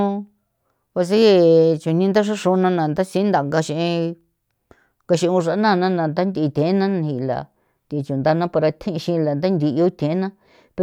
o si chujni ndaxra xra'ue na ndaxri'intha ngaxe ko ixugu xra na na ntha nthi tje'e na nila thi chundana para tje'e xela ntha nchio tje'e na pero